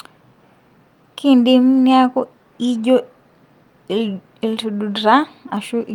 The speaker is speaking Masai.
kindim niaku ijio ildututa ashu